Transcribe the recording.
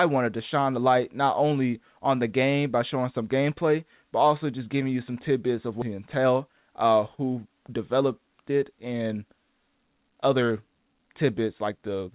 wanted to shine the light not only on the game by showing some gameplay, but also just giving you some tidbits of what to entail, uh, who developed it and other tidbits like the